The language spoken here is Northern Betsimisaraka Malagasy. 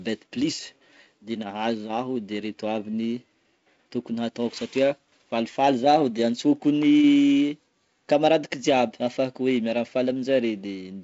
BET plus de nahazo zaho, de ireto avy ny tokony ataoko satria falifaly zaho de antsoko ny kamaradiko jiaby afahako hoe miara mifaly amin'jare de